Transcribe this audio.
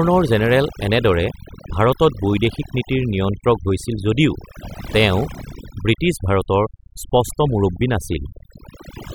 General এনেদৰে ভাৰতত বৈদেশিক নীতিৰ নিয়ন্ত্ৰক হৈছিল যদিও, তেওঁ ব্ৰিটিছ ভাৰতৰ স্পষ্ট মুৰব্বী নাছিল।